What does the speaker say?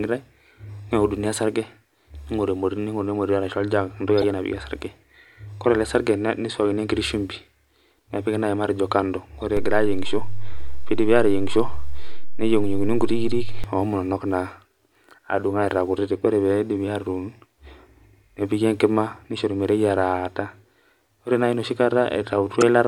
neuduni orsarge neigoruni emoti ashu oljag ashu entoki akeyie naapiki orsarge ,ore ele sarge neiswaakini enkiti shumpi nepikita naaji matejo kando ore egirae ayiengisho ,neyienguni nkutitik kiri omunono naa adung aitaa kutitik, ore pee eidipi atudung nepikita enkima nieshori meteyireta ,ore naaji enoshi kata eitauto eilata